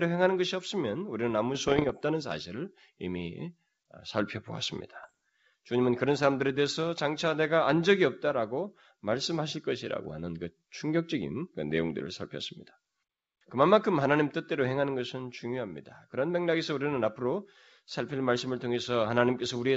행하는 것이 없으면 우리는 아무 소용이 없다는 사실을 이미 어, 살펴보았습니다. 주님은 그런 사람들에 대해서 장차 내가 안 적이 없다라고 말씀하실 것이라고 하는 그 충격적인 그 내용들을 살폈습니다. 그만큼 하나님 뜻대로 행하는 것은 중요합니다. 그런 맥락에서 우리는 앞으로 살필 말씀을 통해서 하나님께서 우리의